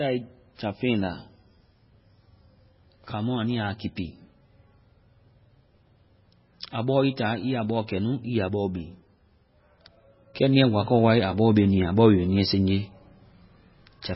tae jafeŋ kamu anu ya kipi, a bɔ ii ta ii ya bɔ kɛ nu, ii ya bɔ bi. Kɛ niiɛ wakɔ wae, aa bɔ be niiɛ. Aa bɔ bɛ wi niiɛ seŋje.